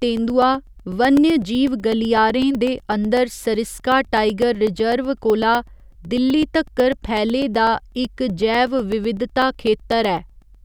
तेंदुआ वन्यजीव गलियारे दे अंदर सरिस्का टाइगर रिजर्व कोला दिल्ली तक्कर फैले दा इक जैव विविधता खेतर ऐ।